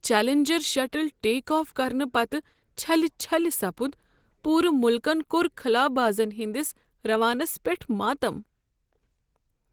Challenger shuttle take off کرنہٕ پتہٕ چھلہِ چھلہِ سپُد پوٗرٕ ملکن كور خلابازن ہنٛدس راونس پیٹھ ماتم۔